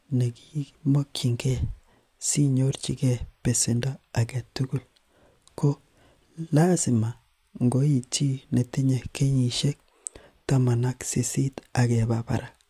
nekimakyinge si nyorchike besendo aketugul ko lazima itinye kenyisiek taman ak sisit ih